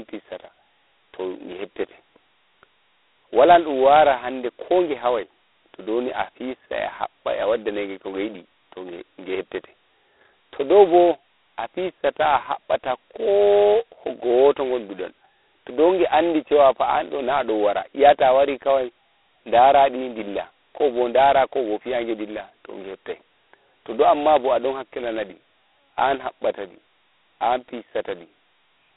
fissata to ge hebtete wala no dum wara hande ko he hawai to dou ni a fissai a habbai a wadda na ge ko ge yiɗi to ge hebtete yo dou bo a fissata a habata a haɓɓata koo hoggo wato kon dudon to dou ge andi to fa an don na a warai ta wari kawai ɗara ɗi dilla ko ɗara ko bo piya ɗi dilla to ge hebtai to dama no a ɗon hakkilana ɗi an habɓata ɗi an fissata ɗi